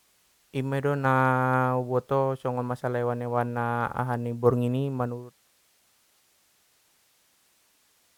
I mei do na uboto hewan hewan na borngin i manurut aha ni bahasa ita i dang